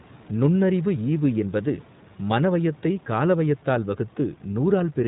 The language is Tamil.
நுண்ணறிவுஈவு என்பது மனவயதை காலவயதால் வகுத்து நூறால்